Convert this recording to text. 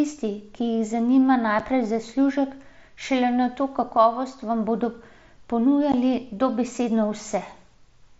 Tisti, ki jih zanima najprej zaslužek, šele nato kakovost, vam bodo ponujali dobesedno vse.